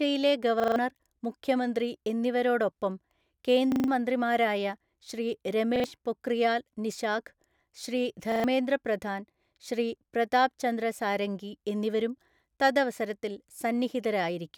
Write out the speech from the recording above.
Governor‍, മുഖ്യമന്ത്രി എന്നിവവേരാടൊപ്പം കേന്ദ്ര മന്ത്രിമാരായ ശ്രീ രമേശ് പൊക്രിയാല്‍ നിശാഖ്, ശ്രീ ധര്മ്മേന്ദ്രപ്രധാന്‍, ശ്രീ പ്രതാപ് ചന്ദ്ര സാരംഗി എന്നിവരും തദവസരത്തില്‍ സന്നിഹിതരായിരിക്കും.